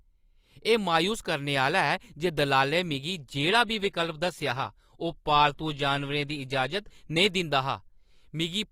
ऐ। एह् मायूस करने आह्‌ला ऐ जे दलालै ने मिगी जेह्ड़ा बी विकल्प दस्सेआ हा, ओह् पालतू जानवरें दी इजाज़त नेईं दिंदा हा। मिगी